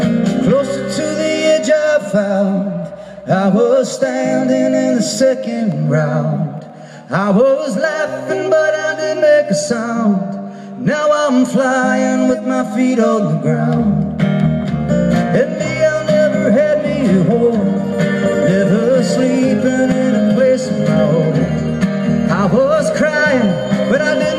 standing in the second round I was laughing but I didn't make a sound Now I'm flying with my feet on the ground And me, I never had me a horse